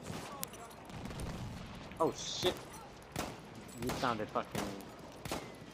Oh shit! You sounded fucking